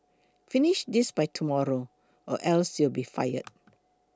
finish this by tomorrow or else you'll be fired